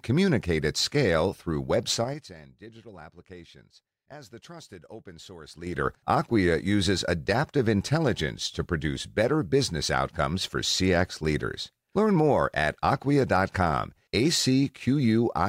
communicate at scale through websites and digital applications. As the trusted open source leader, Acquia uses adaptive intelligence to produce better business outcomes for CX leaders. Learn more at acquia.com, A C Q U I